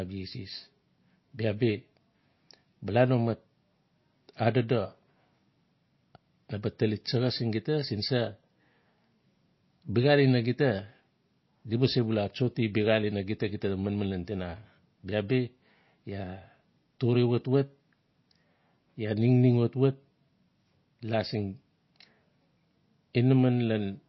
abia eses. Bia bi bala no mat adodo naba tali tsaxa siin gita, siin sa? Biaxal in gits di ba sebula atsoti biaxal ina gita, manman ian tinaxa? Bia bi iaa tore watwat, iaa ningning watwat la siin inaman lan